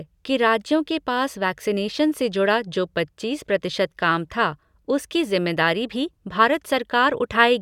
कि राज्यों के पास वैक्सीनेशन से जुड़ा जो पच्चीस प्रतिशत काम था, उसकी जिम्मेदारी भी भारत सरकार उठाएगी।